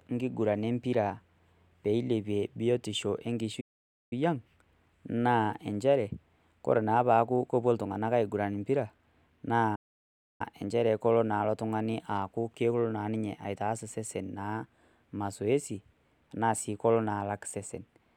enkiguran e mpira pee eilepie biotisho enkishui ang', naa nchere, ore naake peaku epuo iltung'anak aiguran empira, naa nchere elo naake ninye ilo tung'ani aaku kelo naa ninye aitaas osesen naa mazoezi naa sii kelo naa alak osesen.